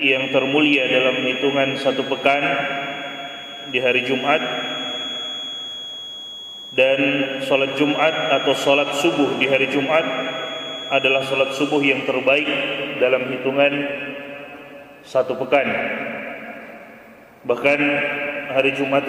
yang termulia dalam hitungan satu pekan di hari Jumat dan salat Jumat atau salat subuh di hari Jumat adalah salat subuh yang terbaik dalam hitungan satu pekan. Bahkan hari Jumat